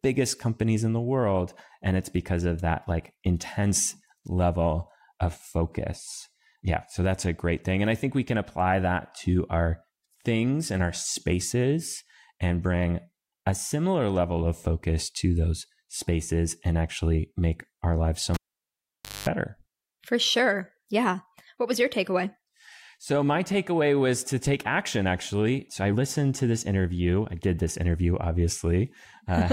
biggest companies in the world. And it's because of that like intense level of focus. Yeah, so that's a great thing. And I think we can apply that to our things and our spaces and bring a similar level of focus to those spaces and actually make our lives so better. For sure. Yeah. What was your takeaway? So, my takeaway was to take action, actually. So, I listened to this interview. I did this interview, obviously, uh,